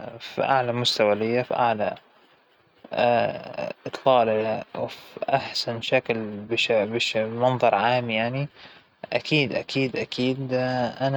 مبسوطة وأنا أحكى عنهم، بحسها هاى الأشياء إنجازاتى الصغيرة بالحياة، وبكون فخورة يوم أحكى عنهم،